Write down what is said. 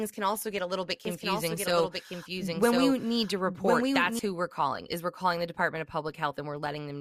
can also get a little bit confusing. So when we need to report, that's who we're calling. Is we're calling the Department of Public Health and we're letting them